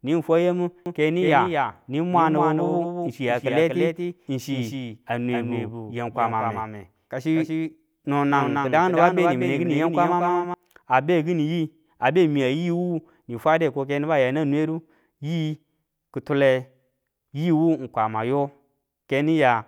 ni fwa yamu ke niya ni mwa nibu bibu ng chiya kileti ng chi a nwebu yam kwamame. Ka chi no nang kidaugu niba be nimine kini yam kwama mangu, abe kini yi, abe miya, yiwu ni fwade ko ke niba ya anang nwedu yi kitule yiwu kwama yo ke niya